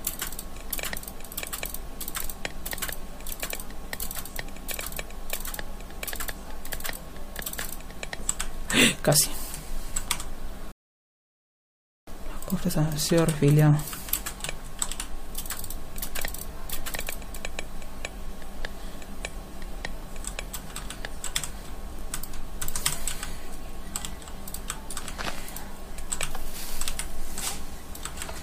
Casi. Los cofres han sido refiliados.